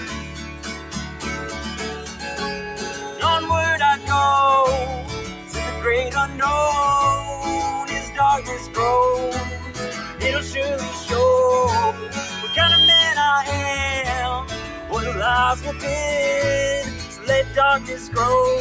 stars within. So let darkness grow